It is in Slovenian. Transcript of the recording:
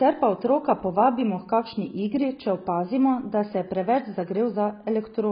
pa otroka povabimo h kakšni igri, če opazimo, da se je preveč zagrel za